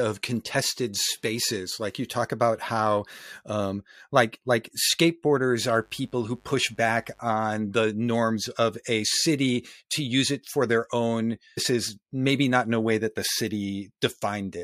of contested spaces. Like you talk about how, um, like like skateboarders are people who push back on the norms of a city to use it for their own purposes, maybe not in a way that the city defined it.